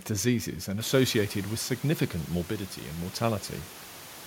diseases and associated with significant morbidity and mortality.